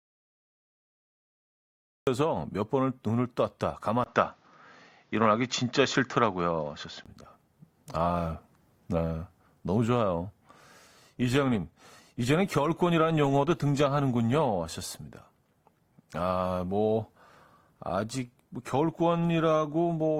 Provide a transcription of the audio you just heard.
따뜻해서 몇 번을 눈을 떴다, 감았다. 일어나기 진짜 싫더라고요. 하셨습니다. 아, 네. 너무 좋아요. 이재영님, 이제는 겨울권이라는 용어도 등장하는군요. 하셨습니다. 아, 뭐, 아직, 뭐 겨울권이라고 뭐